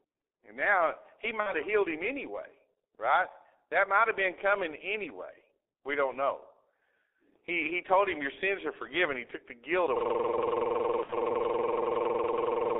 And now he might have healed him anyway, right? That might have been coming anyway. We don't know. He, he told him, Your sins are forgiven. He took the guilt away